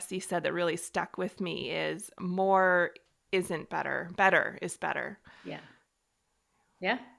Jesse said that really stuck with me is more isn't better, better is better. Yeah. Yeah.